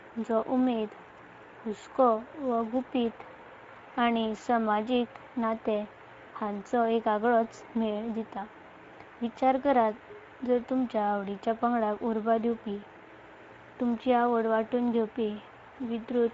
जो उम्मीद, हुस्कों वा घुपीटा आनी समाजिक नातें हांचो एका आगळोचा मेला देता। विचार करता, तुमच्या आवडीच्या पांगडा उरबा दिवपी, तुमची आवड वांटून घेवपी। विद्युत